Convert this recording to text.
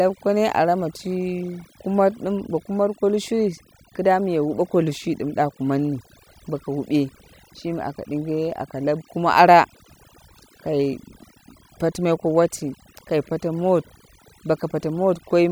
lau konoi ara ma twi kumat dim, bo kumat ko lushi, kiduwa miya wube ko lushu ɗa kumat ni, boko wuɓe, shimi aka lau kumo ara kai patimai ko wati kai pate mot boko pate mot koima